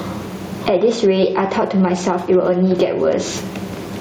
at this rate I thought to myself it will only get worse